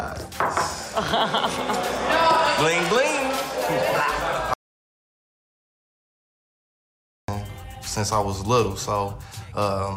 bling, bling. I since I was little, so